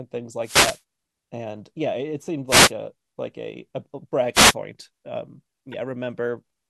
and things like that. And yeah, it, it seemed like a like a, a bragging point. Um, yeah, I remember